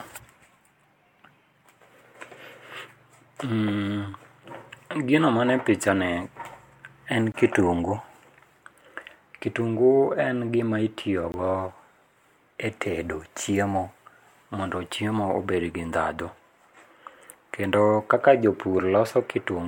Mhh,gino manie pichani en kitungu, kitungu en gima itiyo go e tedo chiemo mondo chiemo obed gi ndhandhu, kendo kaka jopur loso kitungu